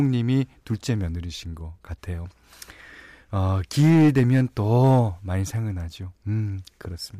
둘째 며느리신 것 같아요. 어, 기일 되면 또 많이 생각나죠. 음, 그렇습니다.